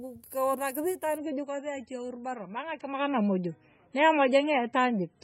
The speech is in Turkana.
ku kuusakii itaan kujukasii achie ulubaro ambo ng'akimak namojong na emojang'a itaan jik